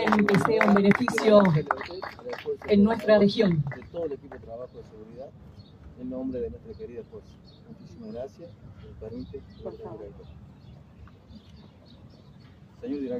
y que sea un beneficio en nuestra región en nombre de nuestra querida esposa. Muchísimas gracias. me permite, señor Señor director,